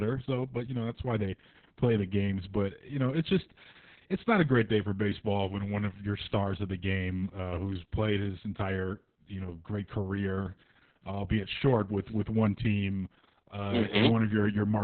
better. So, but you know that's why they play the games. But you know it's just it's not a great day for baseball when one of your stars of the game, uh, who's played his entire you know great career, albeit short, with with one team. Uh, mm-hmm. In one of your, your